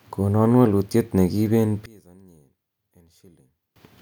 konon wolutiet negiiben pizza ny'eny en shilling